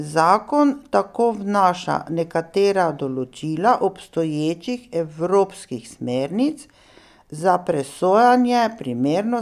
Zakon tako vnaša nekatera določila obstoječih evropskih smernic za presojanje primernosti